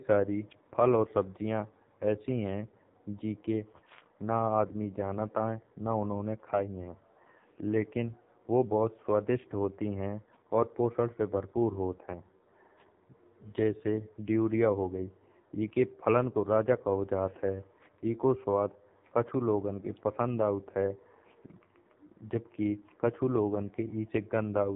सारी फल और सब्जियां ऐसी हैं। ना वे जनत आए ना उन्होंने खाई हैं लेकिन वो बहुत स्वादिष्ट होती हैं। और पोषद से भरपूर होत हैं, जैसे डुडिया हो गईं, इसे फलन को राजा कहा जात है। इसे स्वाद कच्छु लोगों के पसंद आउत हैं। जबकि काफी लोगों के इसे गंध अउत